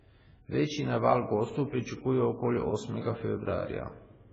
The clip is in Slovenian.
Večji naval gostov pričakujejo okoli osmega februarja.